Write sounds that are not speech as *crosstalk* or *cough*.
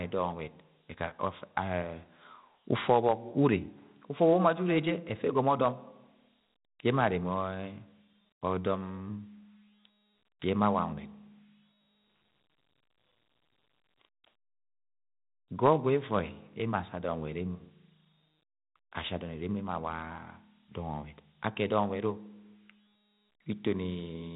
dọng nwẹt *hesitation* ufẹ ọbọk ure, ufẹ obok uma ure jẹ ẹfẹ ẹgọmọ ọdọm yẹ emo awa nwẹt ga ogwu ẹvọi emo asa dong nwẹt emo ashi adọn ere emo ye emo awa dọng nwẹt ake dong nwet o! Itoni-i-i.